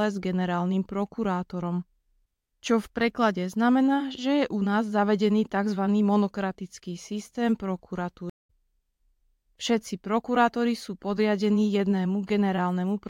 s generálnym prokurátorom. Čo v preklade znamená, že je u nás zavedený tzv. monokratický systém prokuratúry. Všetci prokurátori sú podriadení jednému generálnemu